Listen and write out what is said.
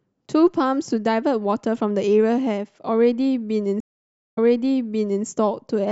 two pumps divert water from the area have already been installed to